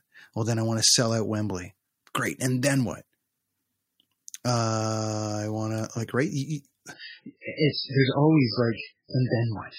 Well, then I want to sell out Wembley. Great. And then what? Uh, I want to, like, right? It's, there's always like, and then what?